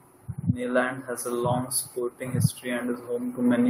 Neyland has a long sporting history and is home to many